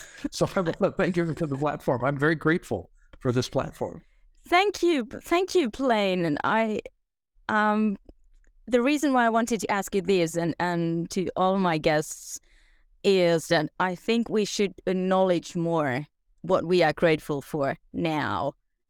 so I want to thank you for the platform. I'm very grateful for this platform. Thank you, thank you, Blaine. And I, um, the reason why I wanted to ask you this and and to all my guests is that I think we should acknowledge more what we are grateful for now,